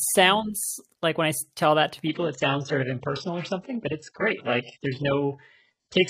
sounds like when i tell that to people it sounds sort of impersonal or something but it's great like there's no takes